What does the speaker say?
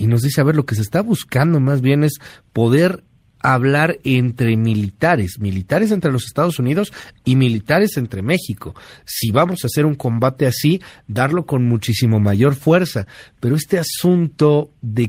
y nos dice, a ver, lo que se está buscando más bien es poder hablar entre militares, militares entre los Estados Unidos y militares entre México. Si vamos a hacer un combate así, darlo con muchísimo mayor fuerza. Pero este asunto de